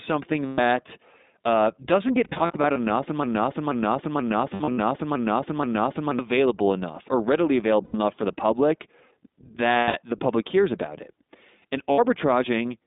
something that uh, doesn't get talked about enough, in my available enough or readily available enough for the public that the public hears about it. And arbitraging